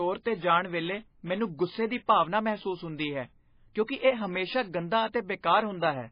'ਤੇ ਜਾਣ ਵੇਲੇ ਮੈਨੂੰ ਗੁੱਸੇ ਦੀ ਭਾਵਨਾ ਮਹਿਸੂਸ ਹੁੰਦੀ ਹੈ ਕਿਉਂਕਿ ਇਹ ਹਮੇਸ਼ਾ ਗੰਦਾ ਅਤੇ ਬੇਕਾਰ ਹੁੰਦਾ ਹੈ।